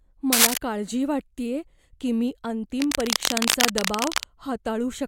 मला काळजी वाटतेय की मी अंतिम परीक्षांचा दबाव हाताळू